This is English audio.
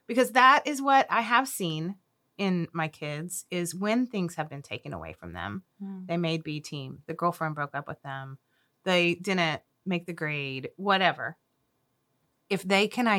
because that is what I have seen in my kids is when things have been taken away from them. Mm. They made B team, the girlfriend broke up with them, they didn't make the grade, whatever. If they can